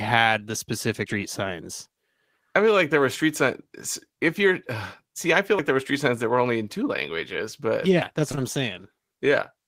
had the specific street signs. I feel like there were street signs. If you're, see, I feel like there were street signs that were only in two languages, but yeah, that's what I'm saying. Yeah,